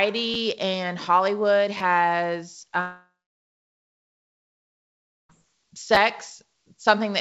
society and Hollywood has sex something that